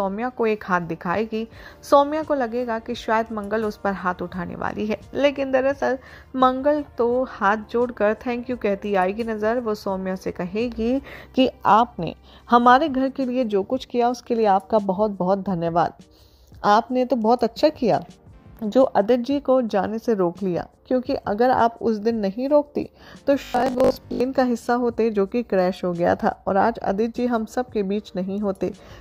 सौम्या को एक हाथ दिखाएगी सौम्या को लगेगा कि शायद मंगल उस पर हाथ उठाने वाली है लेकिन दरअसल मंगल तो हाथ जोड़कर थैंक यू कहती आएगी नज़र वो सौम्या से कहेगी कि आपने हमारे घर के लिए जो कुछ किया उसके लिए आपका बहुत बहुत धन्यवाद आपने तो बहुत अच्छा किया जो अदित जी को जाने से रोक लिया क्योंकि अगर आप उस दिन नहीं रोकती तो शायद वो उस प्लेन का हिस्सा होते जो कि क्रैश हो गया था और आज अदित जी हम सब के बीच नहीं होते